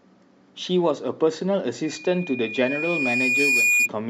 she was a personal assistant to the general manager when she